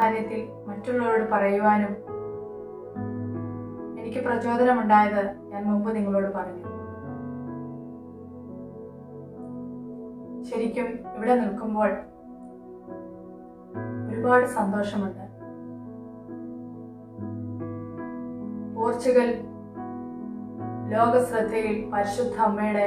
പ്രാധാന്യത്തിൽ മറ്റുള്ളവരോട് പറയുവാനും എനിക്ക് പ്രചോദനമുണ്ടായത് ഞാൻ മുമ്പ് നിങ്ങളോട് പറഞ്ഞു ശരിക്കും ഇവിടെ നിൽക്കുമ്പോൾ ഒരുപാട് സന്തോഷമുണ്ട് പോർച്ചുഗൽ ലോകശ്രദ്ധയിൽ പരിശുദ്ധ അമ്മയുടെ